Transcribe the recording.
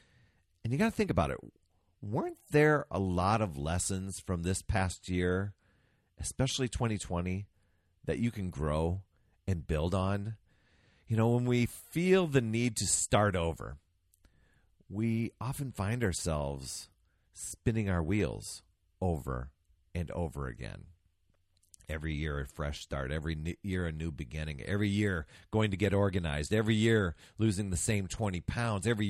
And you got to think about it. Weren't there a lot of lessons from this past year, especially 2020, that you can grow and build on? You know, when we feel the need to start over, we often find ourselves spinning our wheels over and over again every year a fresh start, every year a new beginning, every year going to get organized, every year losing the same 20 pounds, every